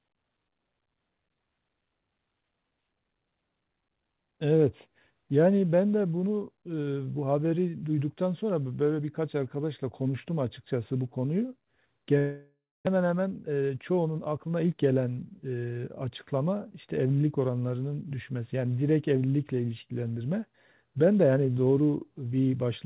Evet. Yani ben de bunu e, bu haberi duyduktan sonra böyle birkaç arkadaşla konuştum açıkçası bu konuyu. hemen hemen e, çoğunun aklına ilk gelen e, açıklama işte evlilik oranlarının düşmesi. Yani direkt evlilikle ilişkilendirme. Ben de yani doğru bir